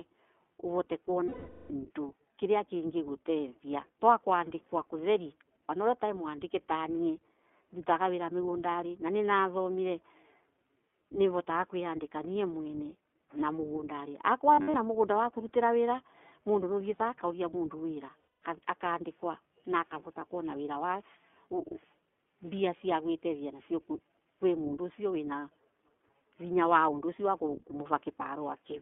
Urote kwona kindu kiria gingi gutethia.